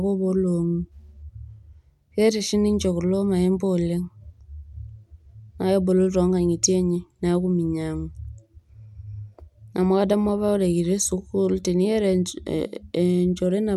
kop oloongu ,keeta oshi ninche kulo maembe oleng naa kebulu toonkangitie enye niaku minyangu, amu kadamu apa ore apa kitii sukuul teniata enchore